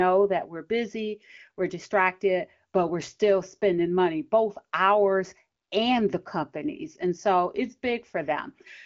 know that we're busy, we're distracted, but we're still spending money, both ours and the companies. And so it's big for them.